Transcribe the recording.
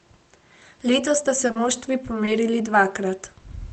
Letos sta se moštvi pomerili dvakrat.